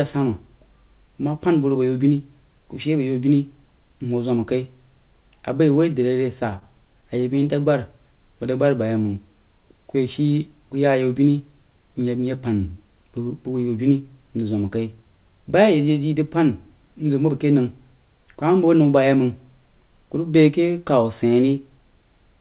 yak sannu yaubinu mhuo zwən kai a bai woi dari re asaá ayi bain daa gərah bəg dab gbrah bom ku ye shi ku ya yauhinu myək pan wui yaubinu mzəg zwəm kai bayi a yeid-yeid yi rig pan nzəg. Rig baá keh kawu asein ri